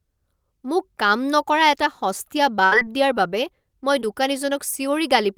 মোক কাম নকৰা এটা সস্তীয়া বাল্ব দিয়াৰ বাবে মই দোকানীজনক চিঞৰি গালি